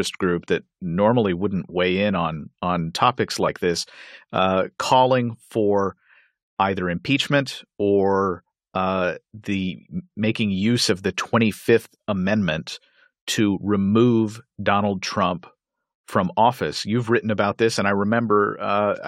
group that normally wouldn't weigh in on on topics like this, uh, calling for either impeachment or uh, the making use of the 25th Amendment to remove Donald Trump from office. You've written about this, and I remember, uh,